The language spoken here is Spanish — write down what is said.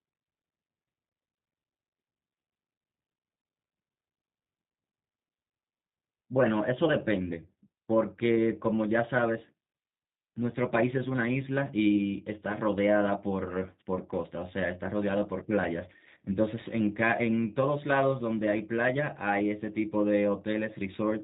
Bueno, eso depende, porque como ya sabes, Nuestro país es una isla y está rodeada por, por costa, o sea, está rodeada por playas. Entonces, en, ca- en todos lados donde hay playa, hay este tipo de hoteles, resorts,